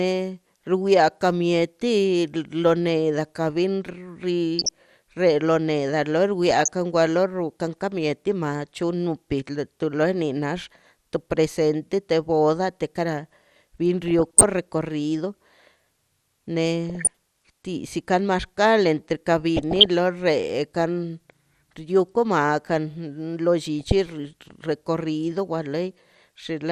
neka wxneti lo neda wa ka bin ri lo reneda wa lor loi lo ruda wa ka mieti machu lo to presente tobota kara bin rrio korre recorrido nee ti maxlale bini lo rekan toko makan lo llichi recorrido wa loi